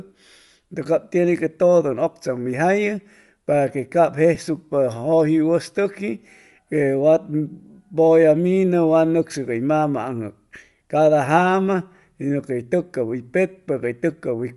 cab tiene que tudu un uctsamuyjaya para que cab jesucpa juji wustucji e wa puya minu way nucsu cay mama anju cada jama y cay tuc cab uy petpa cay tuc cab uy